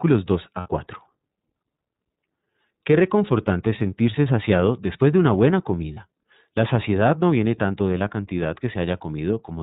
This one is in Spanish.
2 a 4. Qué reconfortante sentirse saciado después de una buena comida. La saciedad no viene tanto de la cantidad que se haya comido como